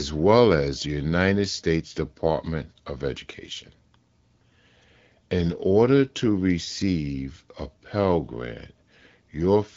well as the United States Department of Education. In order to receive a Pell Grant, your